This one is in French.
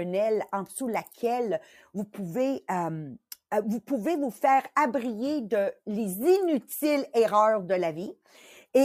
un aile en dessous laquelle vous pouvez, euh, euh, vous pouvez vous faire abrier de les inutiles erreurs de la vie. Et